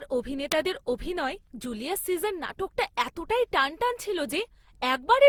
অভিনেতাদের অভিনয়ে 'Julius Caesar' নাটকটা এতটাই টানটান ছিল যে একবারের